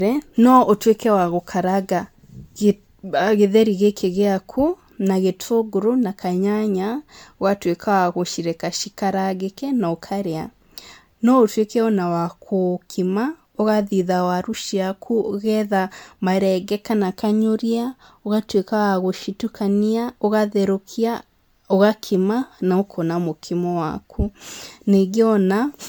no ũtuĩke wa gũkaranga gĩ gĩtheri gĩkĩ gĩaku, na gĩtũngũrũ, na kanyanya, ũgatuĩka wa gũcireka cikarangĩke, na ũkarĩa. No ũtuĩke ona wa kũkima, ũgathitha waru ciaku, ũgetha marenge kana kanyũria, ũgatuĩka wa gũcitukania, ũgatherũkia, ũgakima, na ũkona mũkimo waku. Ningĩ ona